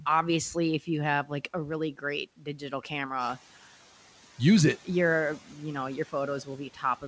obviously, if you have like a really great digital camera, use it. Your you know your photos will be top of